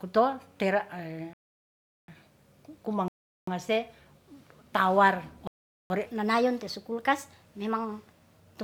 mokoto tera kumangase tawar ore nanayun te su kulkas memang